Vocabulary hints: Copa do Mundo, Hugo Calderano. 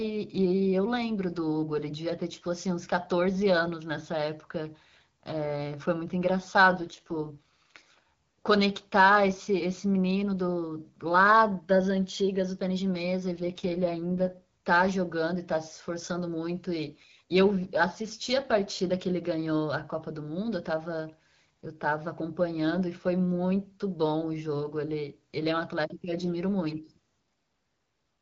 e, e eu lembro do Hugo, ele devia ter tipo assim uns 14 anos nessa época. É, foi muito engraçado, tipo, conectar esse, esse menino do lá das antigas do tênis de mesa e ver que ele ainda tá jogando e tá se esforçando muito e, e eu vi- assisti a partida que ele ganhou a Copa do Mundo, eu tava eu tava acompanhando e foi muito bom o jogo. Ele ele é um atleta que eu admiro muito.